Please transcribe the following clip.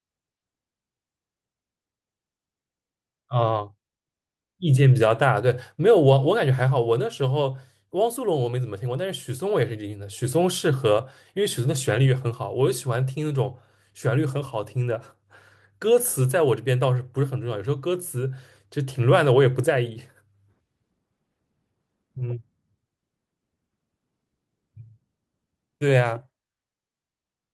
啊，意见比较大，对，没有我我感觉还好，我那时候汪苏泷我没怎么听过，但是许嵩我也是听的，许嵩适合，因为许嵩的旋律也很好，我就喜欢听那种旋律很好听的，歌词在我这边倒是不是很重要，有时候歌词就挺乱的，我也不在意。嗯，对呀、